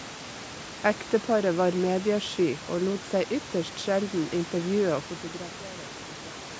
Ekteparet var mediesky og lot seg ytterst sjelden intervjue og fotografere i sitt vakre